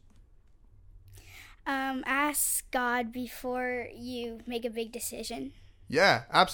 Um, ask God before you make a big decision. Yeah,